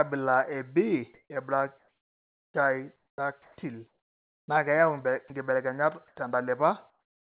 enkabila e B eBrachydactyly naa keyau inkibelekenyat tentalipa